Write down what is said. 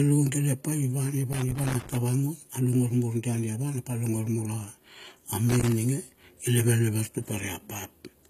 Ilu gile pai ivan ivan ivan atavangun a longor mur dia dia van ap alongor mur a ame ininge i levelever tupere apap,